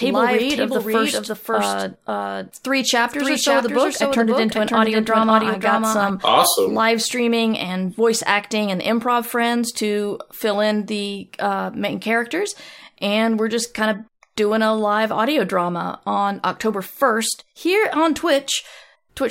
live table read of the first uh, three chapters or so of the book. I turned it into an audio drama. I got some awesome live streaming and voice acting and improv friends to fill in the uh, main characters, and we're just kind of doing a live audio drama on October 1st here on Twitch,